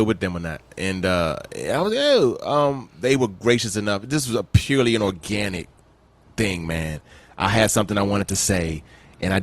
with them or not. And uh, I was, like, um, they were gracious enough. This was a purely an organic thing, man. I had something I wanted to say, and I